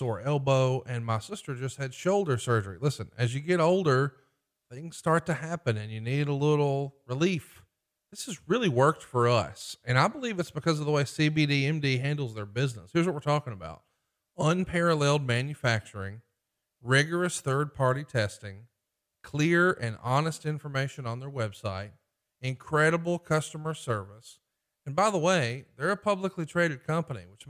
sore elbow, and my sister just had shoulder surgery. Listen, as you get older, things start to happen, and you need a little relief. This has really worked for us, and I believe it's because of the way CBDMD handles their business. Here's what we're talking about: unparalleled manufacturing rigorous third party testing, clear and honest information on their website, incredible customer service. And by the way, they're a publicly traded company, which